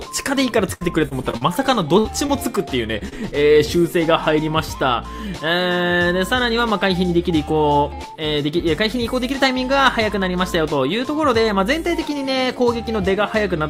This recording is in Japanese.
ちかでいいからつけてくれと思ったら、まさかのどっちもつくっていうね、えー、修正が入りました。えー、で、さらには、ま回避にできる移行、えー、でき、いや、回避に移行できるタイミングが早くなりましたよというところで、まあ、全体的にね、攻撃の出が早くなっ